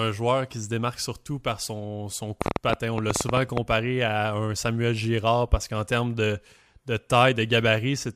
un joueur qui se démarque surtout par son, son coup de patin. On l'a souvent comparé à un Samuel Girard parce qu'en termes de, taille, de gabarit, c'est